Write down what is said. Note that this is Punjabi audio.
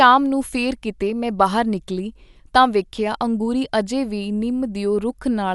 ਸ਼ਾਮ ਨੂੰ ਫੇਰ ਕੀਤੇ ਮੈਂ ਬਾਹਰ ਨਿਕਲੀ, ਤਾਂ ਵੇਖਿਆ ਅੰਗੂਰੀ ਅਜੇ ਵੀ ਨਿੰਮ ਦਿਓ ਰੁੱਖ ਨਾਲਾਂ